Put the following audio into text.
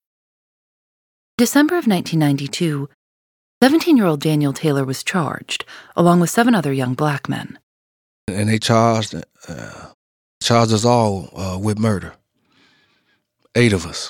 December of 1992, 17 year old Daniel Taylor was charged, along with seven other young black men. And, and they charged uh, charged us all uh, with murder. Eight of us.